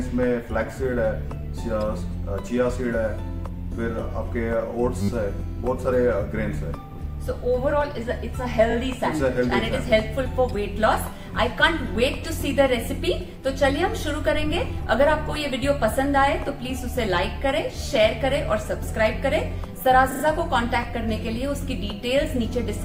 में flax seed है chia seed है फिर आपके ओट्स है बहुत सारे ग्रेन्स है so overall it's a, it's a healthy sandwich, a healthy and sandwich. it is I can't wait to see the recipe तो चलिए हम शुरू करेंगे अगर आपको ये वीडियो पसंद आए तो प्लीज उसे लाइक करें शेयर करें और सब्सक्राइब करें सराजा को कांटेक्ट करने के लिए उसकी डिटेल्स नीचे